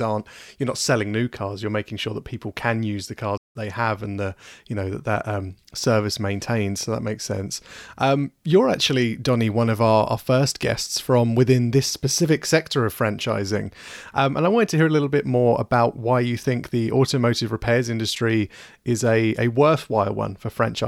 aren't you're not selling new cars. You're making sure that people can use the cars they have and the you know that that um, service maintains. So that makes sense. Um, you're actually Donnie, one of our our first guests from within this specific sector of franchising, um, and I wanted to hear a little bit more about why you think the automotive repairs industry is a a, a worthwhile one for franchise